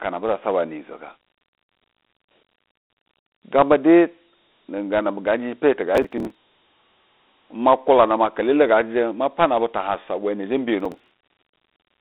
akana abu zasaba ya nuunyizo go. Gambo de nu gaa za ngaa jej pe tɛ ga azik timi, ima nkwulana maa aka elele nga jeje ma pana butu̱ a hansa iwɛ nɛ zhɛ mbiyono bu